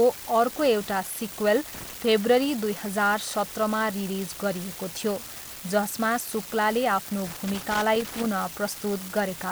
अर्को एउटा sequel February दुई हजार सत्रमा रिलिज गरिएको थियो, जसमा शुक्लाले आफ्नो भूमिकालाई पुनःप्रस्तुत गरेका